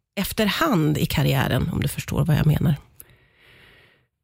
efterhand i karriären, om du förstår vad jag menar?